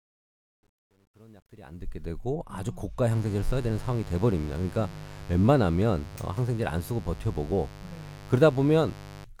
노출됐을 때는 그런 약들이 안 듣게 되고 아주 음. 고가 항생제를 써야 되는 상황이 돼버립니다. 그러니까 음. 웬만하면 어, 항생제를 안 쓰고 버텨보고 음. 그러다 보면